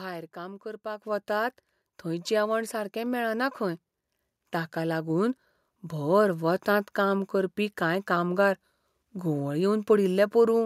भायर काम करपाक वतात थंय जेवण सारकें मेळना खंय. ताका लागून भर वतांत काम करपी कांय कामगार घुंवळ येवन पडिल्ले पोरूं.